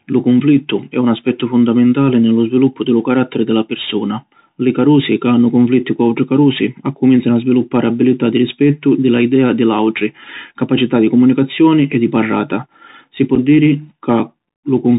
Lu cunflittu è un aspettu fundamentali ni lu sviluppu di lu caratteri di la pirsuna. Li carusi ca hannu cunflitti cu autri carusi, accuminzanu a sviluppari abilità di rispettu di la idea di l’autri, capacità di cumunicazioni e di parrata. Si pò diri ca lu